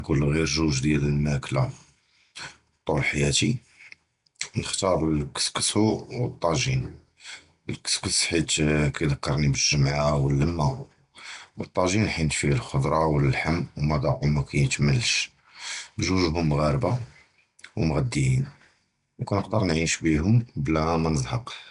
גִיר גּוּג' דִיַּל הַמַאקְלָה טוֹל חַיָּאתִי, נַחְתַאר הַקְּסּוּס וְהַטַאג'ין, הַקְּסּוּס בְחִית קִיְזְכֵּרנִי בַאלְג'מְעַה וְהַלִמָּה וְהַטַאג'ין בְחִית פִيه הַחְדְרָה וְהַלְחַם וּמַדַאקוּ מַאקִימְלֵש, בְזְווּג הוּמַא מַגְרַבֵּה וּמְגַדִּיִין וְקִנְקַדַר נַעֵיש בִיהּוּם בְלָא מִנְזַהַק.